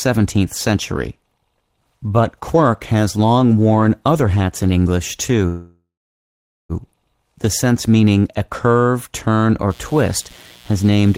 17th century. But quirk has long worn other hats in English too. The sense meaning a curve, turn, or twist has named everything from curving pen